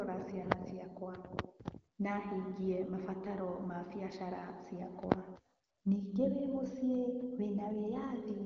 ciana ciakwa, na hingie mabataro ma mbiacara ciakwa. Ningĩ wĩ mũciĩ, wĩna wĩathi,